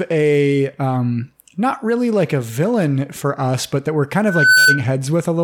a. Um, not really like a villain for us, but that we're kind of like butting heads with a little